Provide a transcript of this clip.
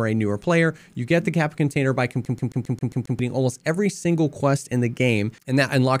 are a newer player. You get the kappa container by completing almost every single quest in the game, and that unlocks